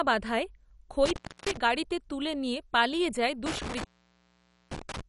বাধায় গাড়িতে তুলে নিয়ে, পালিয়ে যায়